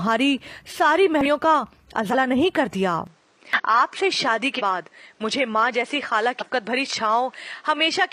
तुम्हारी सारी महरूमियों का अजाला नहीं कर दिया आपसे शादी के बाद मुझे माँ जैसी खाला शफकत भरी छाँव हमेशा